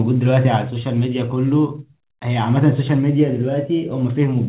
الموجود دلوقتي على السوشيال ميديا كله هي عامة السوشيال ميديا دلوقتي هم فهموا